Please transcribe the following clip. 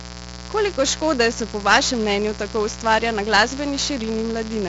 Koliko škode se po vašem mnenju tako ustvarja na glasbeni širini mladine?